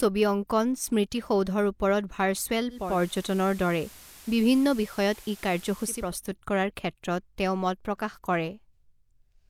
ছবি অংকন, স্মৃতি সৌধৰ ওপৰত ভাৰ্চুৱেল পৰ্যটনৰ দৰে বিভিন্ন বিষয়ত ই কাৰ্যসূচী প্ৰস্তুত কৰাৰ ক্ষে্ত্ৰত তেওঁ মত প্ৰকাশ কৰে।